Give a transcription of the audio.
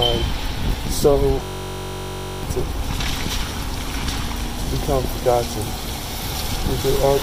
my soul. to become forgotten. We do all